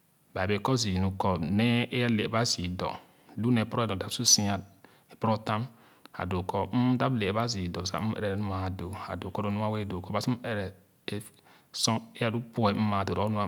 baɛ bɛɛ kɔ zü mu kɔ nee e ale aba zü dɔ lu nue poro edɔɔ da su sia poro tam a doo kɔ mda lec aba zü dɔ sa m ɛrɛ mu maa doo a doo kɔ lo nu a bee doo kɔ sor m ɛrɛ sor e alu pue sa m maa doo lorgor